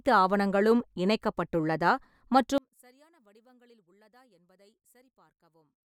ஆவணங்களும் இணைக்கப்பட்டுள்ளதா மற்றும் சரியான வடிவங்களில் உள்ளதா என்பதை சரிபார்க்கவும்.